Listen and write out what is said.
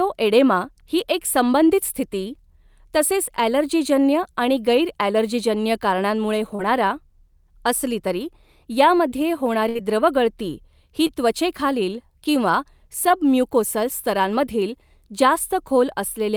angioedema ही एक संबंधित स्थिती, तसेच अॅलर्जीजन्य आणि गैर अॅलर्जिजन्य कारणांमुळे होणारा, असली तरी, यामध्ये होणारी द्रव गळती ही त्वचेखालील किंवा सबम्यूकोसल स्तरांमधील जास्त खोल असलेल्या